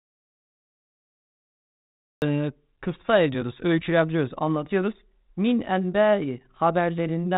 e, kıssa ediyoruz, öykülendiriyoruz, anlatıyoruz. Min enbei haberlerinden